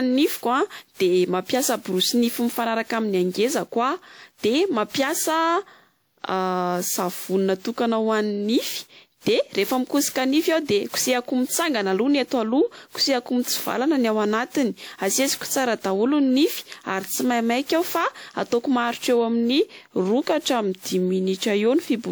ny nifiko a de mampiasa borosy nify mifanaraka amin'ny angezako a de mampiasa savony natokana ho an'ny nify, de rehefa mikosoka nify aho de kosehako mitsangana aloha ny eto aloha, kosehako mitsivalana ny ato anatiny, asesiko tsara daholo ny nify, ary tsy maimaika aho fa ataoko maharitra eo amin'ny roa ka hatramin'ny dimy minitra eo ny